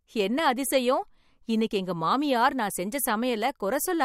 என்ன அதிசயம் இன்னைக்கு எங்க மாமியார் நான் செஞ்ச சமையல கொற சொல்லாம